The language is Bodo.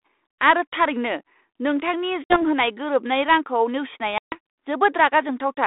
आरो थारैनो, नोंथांनि होनाय गोरोबनाय रांखौ नेवसिनाया जोबोद रागा जोंथावथार!